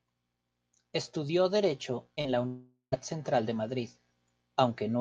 Estudió Derecho en la Central de Madrid, aunque no